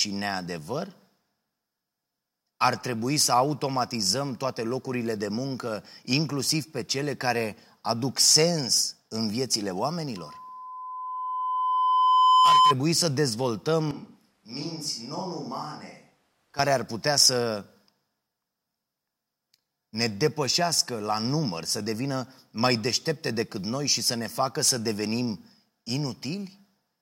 și neadevăr? Ar trebui să automatizăm toate locurile de muncă, inclusiv pe cele care aduc sens în viețile oamenilor? Ar trebui să dezvoltăm minți non-umane care ar putea să ne depășească la număr, să devină mai deștepte decât noi și să ne facă să devenim inutili?